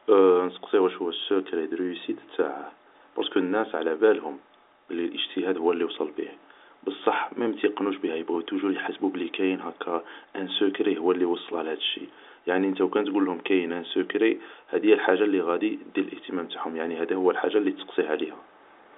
نسقسيه واش هو سوكري دو ريوسيت نتاعه, بارسكو ناس علابالهم بلي الاجتهاد هو اللي وصل بيه, بصح ما يتيقنوش بيها, يبغو توجور يحسبو بلي كاين هاكا ان سوكري هو اللي وصله لهاد الشيء, هادي هي الحاجة اللي غادي تدي الاهتمام تاعهم, هادا هو الحاجة لي تسقسيه عليها